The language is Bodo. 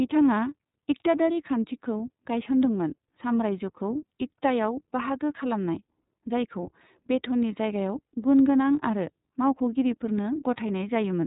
बिथाङा इक्तादारी खान्थिखौ गायसनदोंमोन साम्रायजोखौ इक्तायाव बाहागो खालामनाय, जायखौ बेथननि जायगायाव गुन गोनां आरो मावख'गिरिफोरनो गथायनाय जायोमोन।